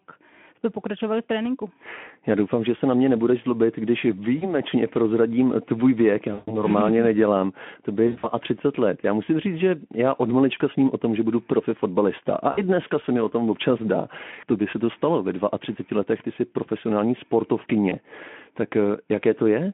jsme pokračovali v tréninku. Já doufám, že se na mě nebudeš zlobit, když výjimečně prozradím tvůj věk, já normálně nedělám, to by je 32 let. Já musím říct, že já od malička s ním o tom, že budu profi fotbalista a dneska se mi o tom občas dá. To by se to stalo ve 32 letech, ty jsi profesionální sportovkyně. Tak eh, jaké to je?